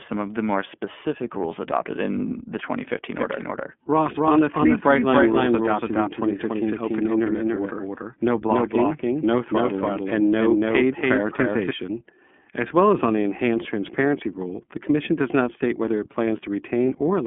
some of the more specific rules adopted in the 2015 order? Ross, on the three Brightline rules adopted in the 2015 Open Internet Order no blocking, no throttling, and no paid prioritization as well as on the enhanced transparency rule, the Commission does not state whether it plans to retain or